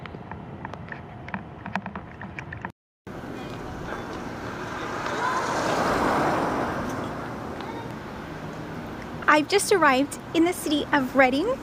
I've just arrived in the city of Reading.